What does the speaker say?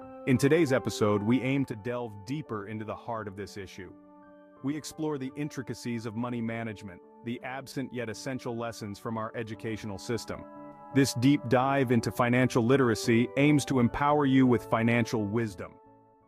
In today's episode, we aim to delve deeper into the heart of this issue. We explore the intricacies of money management, the absent yet essential lessons from our educational system. This deep dive into financial literacy aims to empower you with financial wisdom,